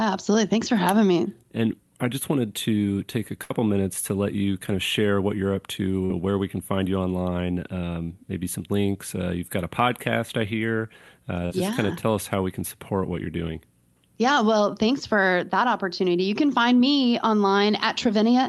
absolutely. Thanks for having me. And I just wanted to take a couple minutes to let you kind of share what you're up to, where we can find you online, um, maybe some links. Uh, you've got a podcast, I hear. Uh, just yeah. kind of tell us how we can support what you're doing. Yeah, well, thanks for that opportunity. You can find me online at Trivinia